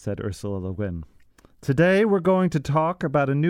said Ursula Le Guin. Today, we're going to talk about a new